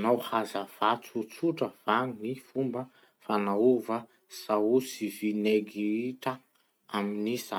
hazavà tsotsotra va ny fomba fanaova saosy vinaigitra amin'ny